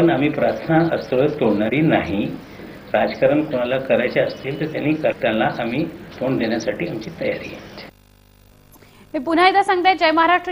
पण आम्ही प्रार्थना अस्तळ तोडणारी मंडळी नाही राजकारण कोणाला करायचे असतील तर त्यांनी त्यांना आम्ही तोंड देण्यासाठी आमची तयारी आहे मी पुन्हा एकदा सांगते जय महाराष्ट्राची